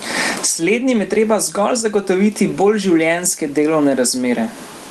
Slednjim je treba zgolj zagotoviti bolj življenjske delovne razmere!